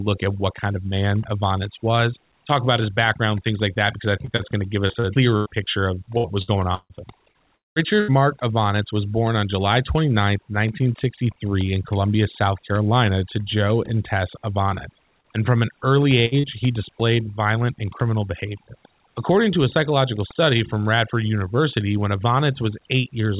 look at what kind of man Evonitz was, talk about his background, things like that, because I think that's going to give us a clearer picture of what was going on with him. Richard Marc Evonitz was born on July 29, 1963, in Columbia, South Carolina, to Joe and Tess Evonitz. And from an early age, he displayed violent and criminal behavior. According to a psychological study from Radford University, when Evonitz was eight years